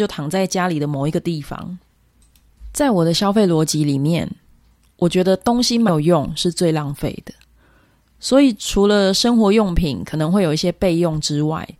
就躺在家里的某一个地方。在我的消费逻辑里面，我觉得东西买有用是最浪费的。所以除了生活用品可能会有一些备用之外，